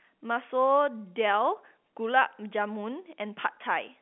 Masoor Dal Gulab Jamun and Pad Thai